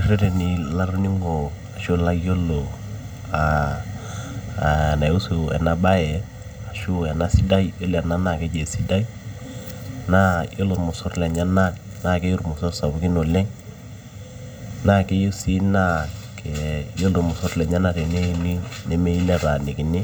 irreteni latoning'o ashu ilayiolo aa naiusu ena baye ashu ena sidai, yiolo ena naa keji esidai na yiolo ilmosorr lenyenak naa keiu ilmosorr sapukin oleng naa keyieu sii naa yiolo lenyenak teneini nemei netaanikini